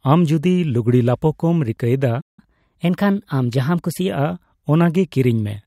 ᱟᱢ ᱡᱩᱫᱤ ᱞᱩᱜᱽᱲᱤᱼᱞᱟᱯᱳ ᱠᱚᱢ ᱨᱤᱠᱟᱹᱭᱮᱫᱟ, ᱮᱱᱠᱷᱟᱱ ᱟᱢ ᱡᱟᱦᱟᱸᱢ ᱠᱩᱥᱤᱭᱟᱜᱼᱟ ᱚᱱᱟᱜᱮ ᱠᱤᱨᱤᱧ ᱢᱮ ᱾